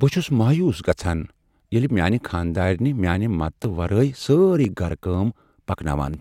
بہٕ چھس مایوس گژھان ییٚلہ میٛٲنہِ خانٛداریٚنہِ میانہ مددتہٕ ورٲے سٲرٕیہ گھرٕ کٲم پکناوان